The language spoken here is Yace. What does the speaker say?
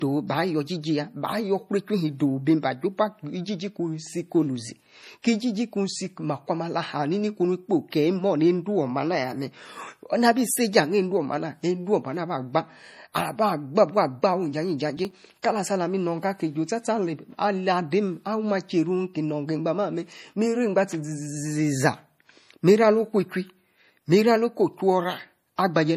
doo. bacyor. jejie. yaa-ba-yor. kre-chu him. doo. bi ba. jupa. ijeji. kunu si. ko-lo-zi. ki jijie si ki ma kwa ma alah-ni-ni. kunu. kpoyi kie. endow manaya mer. nabi. si-esie. ah. ende-womana. womana-aba. baa. aba ba ibu baa. awu. ija ji-jay kala-asa lami. enogor aki. eju. sta-sta. alah ada mim. acheru nki nogor. ebs. ma-mer. mi ri-igba-tie-izi-zi-zaa. mi-ra oloku-ichwi mi-ra. aloku ochora. agba-je